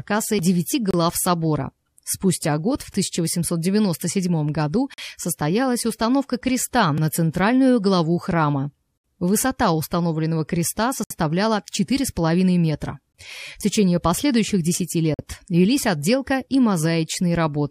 каркасы девяти глав собора. Спустя год, в 1897 году, состоялась установка креста на центральную главу храма. Высота установленного креста составляла 4,5 метра. В течение последующих 10 лет велись отделка и мозаичные работы.